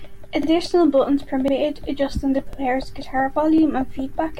Additional buttons permitted adjusting the player's guitar volume and feedback